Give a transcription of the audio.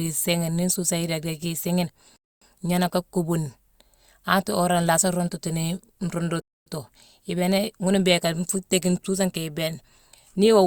isiighine. Nii nsuusa yi déck-déck isiighine gnééna k kuubune antere worama ilaasa rumtatini nruundutu. Ibéénéye ghuna mbhiiké nfuu ntééckine suusa nkéye ibééne. Nii woo